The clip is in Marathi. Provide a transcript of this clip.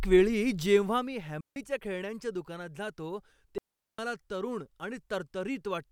वेळी जेव्हा मी हॅमलीच्या खेळण्यांच्या दुकानात जातो मला तरुण आणि तरतरीत वाटते!